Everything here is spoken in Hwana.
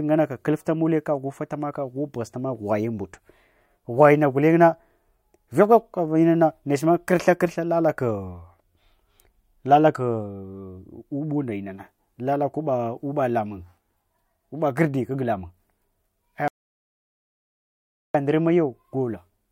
nganaka kifta mulek gufata maka gu pghesta makghwayan mɓuta ghwaina gulenna vakulekka nechema krtha krtha lalak, lalak uɓunda inana lak uɓa ala lamun, uɓa krdila kag lamun ama ka-ndrmayo gola,